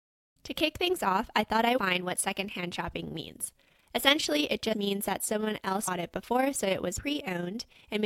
To kick things off, I thought I define what secondhand shopping means. Essentially, it just means that someone else bought it before, so it was pre owned, and